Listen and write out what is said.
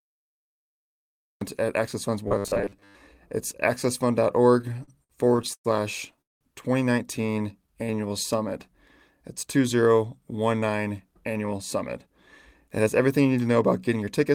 event at Access Fund's website. It's accessfund.org forward slash 2019 annual summit. It's 2019 annual summit. It has everything you need to know about getting your tickets,